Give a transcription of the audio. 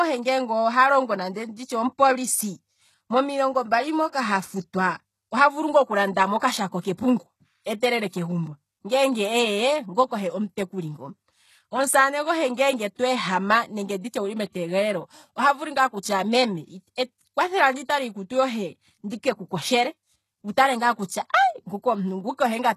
gohe ngeenge ohalongo nande nditye omupolisi, momilongo mbali moka hafutwa oha vulu ngaa okulandamo okashako kepungu eetelele kegumbo, ngeenge eeye, ngoka ohe omutekuli ngoo, omusamane gohe ngele tweehama nenge nditye wuli metegelelo. ohavulu ngaa okutya meme etelela iikutu yohe ndike ku koshele, wu tale ngaa kutya omuntu nguka ohe ngaa